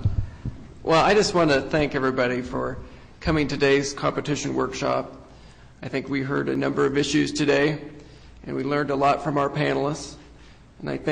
well, I just want to thank everybody for coming today's competition workshop. I think we heard a number of issues today, and we learned a lot from our panelists, and I thank